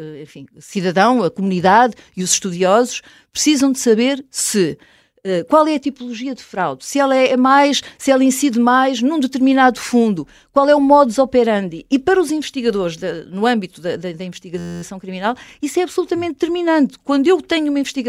eh, enfim, cidadão, a comunidade e os estudiosos precisam de saber se eh, qual é a tipologia de fraude, se ela é, é mais, se ela incide mais num determinado fundo, qual é o modus operandi. E para os investigadores, no âmbito da, da, da, investigação criminal, isso é absolutamente determinante. Quando eu tenho uma investigação